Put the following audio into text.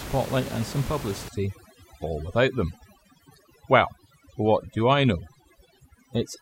spotlight and some publicity, all without them. Well, what do I know? It's